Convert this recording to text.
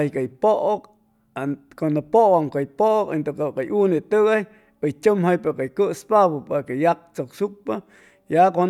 cay pʉʉc cuando pʉwa cay pʉʉc entu ap hʉy unetʉgay hʉy chʉmjaipa cay cʉspapʉ paque yagchʉcsucpa ya cuando